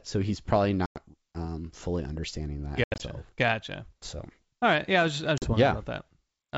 so he's probably not um fully understanding that gotcha himself. gotcha so all right yeah i was just, I was wondering yeah. about that